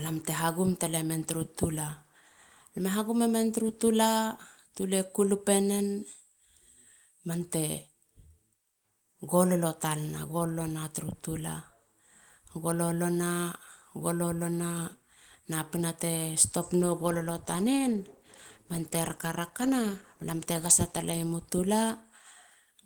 balam te hagum talemen turu tulalame hagumemen turu tula. Tule kulupenen bante gololo talana. golo na turu tula. Gololona. gololona nap na te stop no gololo tanen. bante rakrakana balam te gasa taleiemu tula.